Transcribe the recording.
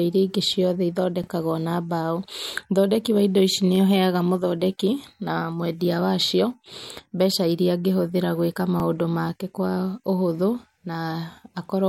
iria ingĩ cioothe ithondekagwo na mbaũ. Ũthondeki wa indo ici nĩũheaga mũthondeki na mwendia wacio mbeca iria angĩhũthĩra gwĩka maũndũ make kwa ũhũthũ, na akorwo